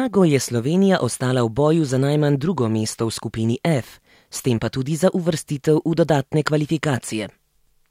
zmago je Slovenija ostala v boju za najmanj drugo mesto v skupini F, s tem pa tudi za uvrstitev v dodatne kvalifikacije.